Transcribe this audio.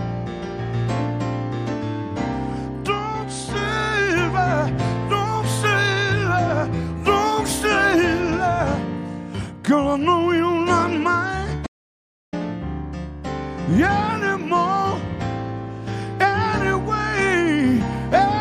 Don't say that, don't say that, don't say Girl, I know you're not mine anymore.